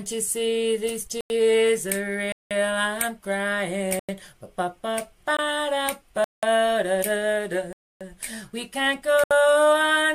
you see these tears are real? I'm crying. Ba -ba -ba -ba -da -ba -da -da -da. We can't go on